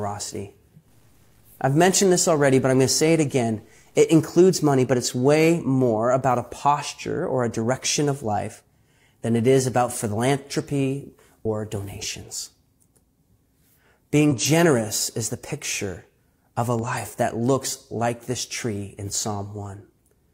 generosity. I've mentioned this already, but I'm going to say it again. It includes money, but it's way more about a posture or a direction of life than it is about philanthropy or donations. Being generous is the picture of a life that looks like this tree in Psalm 1,